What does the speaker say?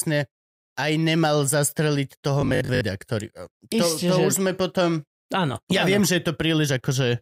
vlastne aj nemal zastreliť toho medveda. ktorý... Eh, to, Isté, to že... už sme potom... Áno. Ja áno. viem, že je to príliš akože